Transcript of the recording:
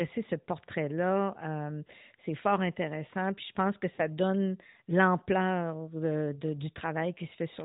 dressé ce portrait-là. Euh, c'est fort intéressant, puis je pense que ça donne l'ampleur du travail qui se fait sur